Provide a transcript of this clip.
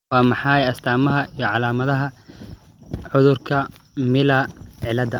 Waa maxay astamaha iyo calaamadaha cudurka Miller ciilada?